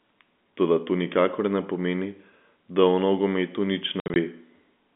Toda to nikakor ne pomeni, da o nogometu nič ne ve.